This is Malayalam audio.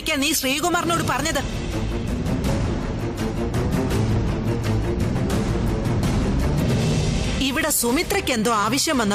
എത്തിക്കാൻ നീ ശ്രീകുമാറിനോട് പറഞ്ഞത് അവളുടെ സുമിത്രയ്ക്ക് എന്തോ ആവശ്യം